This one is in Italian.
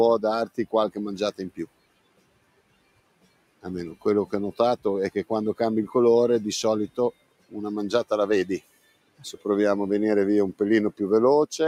può darti qualche mangiata in più. Almeno quello che ho notato è che quando cambi il colore di solito una mangiata la vedi. Adesso proviamo a venire via un pelino più veloce,